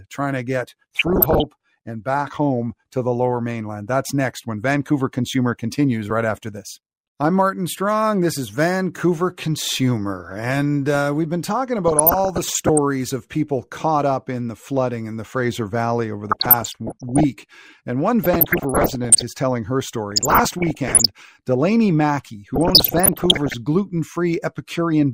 trying to get through Hope and back home to the lower mainland. That's next when Vancouver Consumer continues right after this. I'm Martin Strong. This is Vancouver Consumer. And uh, we've been talking about all the stories of people caught up in the flooding in the Fraser Valley over the past week. And one Vancouver resident is telling her story. Last weekend, Delaney Mackey, who owns Vancouver's gluten free Epicurean